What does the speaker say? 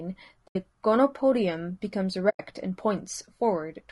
the gonopodium becomes erect and points forward